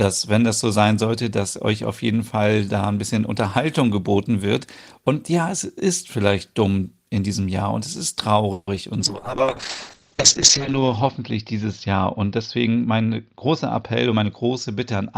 dass wenn das so sein sollte, dass euch auf jeden Fall da ein bisschen Unterhaltung geboten wird. Und ja, es ist vielleicht dumm in diesem Jahr und es ist traurig und so, aber es ist ja nur hoffentlich dieses Jahr und deswegen mein großer Appell und meine große Bitte an